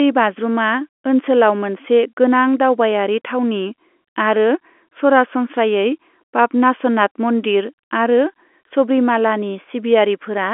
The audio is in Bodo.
दैबाज्रुमा ओनसोलाव मोनसे गोनां दावबायारि थावनि आरो सरासनस्रायै पापनासनाथ मन्दिर आरो सब्रीमालानि सिबियारिफोरा